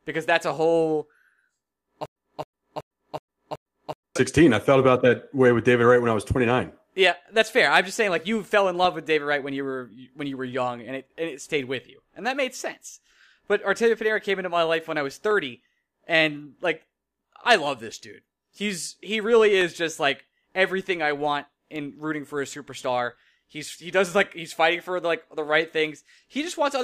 because that's a whole a 16. But, I felt about that way with David Wright when I was 29. Yeah, that's fair. I'm just saying, like, you fell in love with David Wright when you were when you were young, and it and it stayed with you, and that made sense. But Artemi Panarin came into my life when I was 30, and like, I love this dude. He's he really is just like everything I want in rooting for a superstar. He's he does like he's fighting for the, like the right things. He just wants other